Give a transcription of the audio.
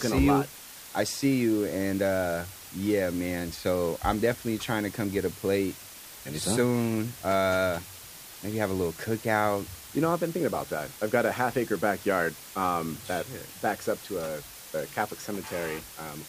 I see a lot. You, I see you, and uh, yeah, man. So I'm definitely trying to come get a plate Anytime. soon. Uh, maybe have a little cookout. You know, I've been thinking about that. I've got a half acre backyard um, that Shit. backs up to a the Catholic cemetery um,